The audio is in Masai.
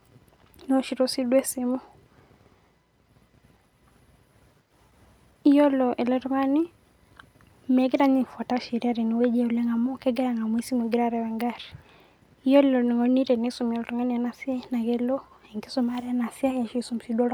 Owoshito si duo esimu. Yiolo ele tung'ani, megira niye aifuata sheria oleng' tenewueji amu kegira ang'amu esimu egira areu egarri. Yiolo enikuni tenisumi oltung'ani enasiai, na kelo enkisumare enasiai ashu isum si duo